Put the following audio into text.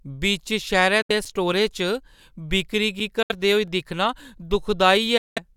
बिच्च शैह्‌रै दे स्टोरै च बिक्करी गी घटदे होई दिक्खना दुखदाई